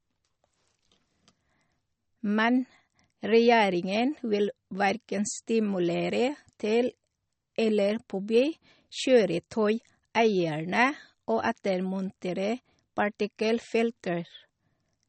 Men Regjeringen vil hverken stimulere til eller påby kjøretøyeierne å ettermontere partikkelfilter.